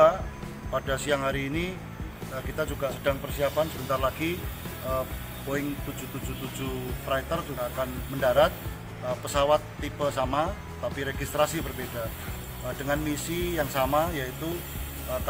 pada siang hari ini uh, kita juga sedang persiapan sebentar lagi uh, Boeing 777 Freighter juga akan mendarat uh, pesawat tipe sama tapi registrasi berbeda uh, dengan misi yang sama yaitu uh,